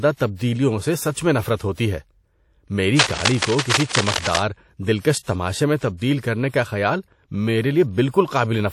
تبدیلیوں سے سچ میں نفرت ہوتی ہے۔ میری گاڑی کو کسی چمکدار، دلکش تماشے میں تبدیل کرنے کا خیال میرے لیے بالکل قابل